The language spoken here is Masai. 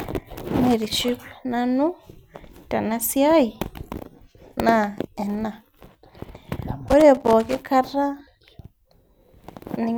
naitiship nanu tena siai naa ena ore pooki kata